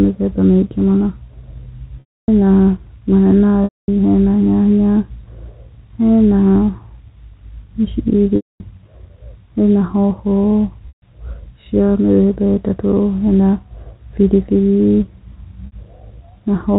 mĩthemba mĩingĩ mũno, hena mananathi, hena nyanya, hena mĩciri, hena hoho cia mĩthemba ĩtatũ, hena biribiri, na hoho